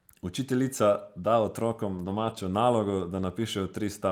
Učiteljica da otrokom domačo nalogo, da napišejo tri